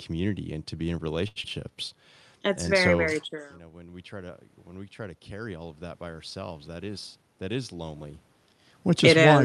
community and to be in relationships. That's and very so, very true. You know, when we try to when we try to carry all of that by ourselves, that is that is lonely. Which is, it why